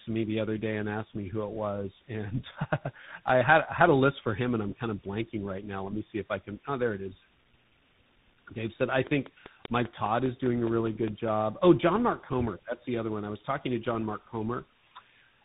me the other day and asked me who it was, and uh, I had had a list for him, and I'm kind of blanking right now. Let me see if I can. Oh, there it is. Dave said, I think Mike Todd is doing a really good job. Oh, John Mark Comer. That's the other one. I was talking to John Mark Comer